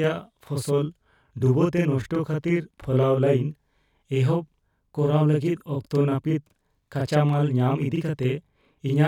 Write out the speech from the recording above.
ᱨᱮᱭᱟᱜ ᱯᱷᱚᱥᱚᱞ ᱰᱩᱵᱟᱹᱛᱮ ᱱᱚᱥᱴᱚ ᱠᱷᱟᱹᱛᱤᱨ ᱯᱷᱚᱞᱟᱣ ᱞᱟᱹᱭᱤᱱ ᱮᱦᱚᱵ ᱠᱚᱨᱟᱣ ᱞᱟᱹᱜᱤᱫ ᱚᱠᱛᱚ ᱱᱟᱹᱯᱤᱛ ᱠᱟᱪᱟᱢᱟᱞ ᱧᱟᱢ ᱤᱫᱤᱠᱟᱛᱮ ᱤᱧᱟᱹᱜ